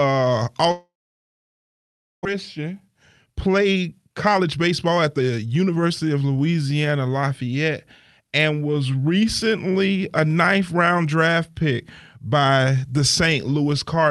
uh, also Christian, played college baseball at the University of Louisiana Lafayette, and was recently a ninth round draft pick by the St. Louis